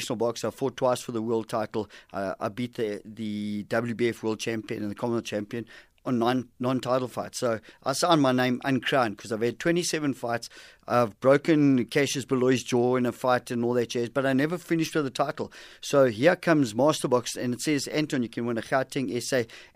boxer. I fought twice for the world title. Uh, I beat the, the WBF world champion and the Commonwealth champion on nine non-title fights. So I signed my name uncrowned because I've had 27 fights. I've broken Cassius Baloyi's jaw in a fight and all that jazz, but I never finished with a title. So here comes Masterbox, and it says, Anton, you can win a Gauteng SA